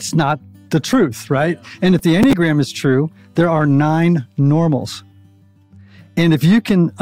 not the truth, right? And if the Enneagram is true, there are nine normals. And if you can